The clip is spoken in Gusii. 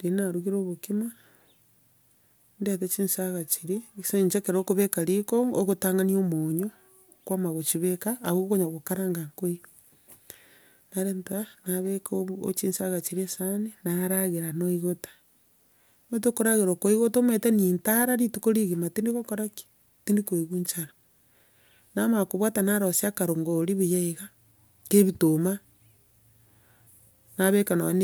riria narugire obokima, ndete chinsaga chiria, ase eng'encho okobeka riko, ogotang'ania omonyo kwamanya gochibeka, aye okonya kokaranga koiyie, narenta, nabeka o- chinsaga chiria esahani naregarana naigota, omanyete okoragera ogoita omanyete nintara rituko rigima tindi kokora ki? Tindi koigwa nchara. Namanya kobwata narosia akarongori buya iga, kia ebituma, nabeka nonya na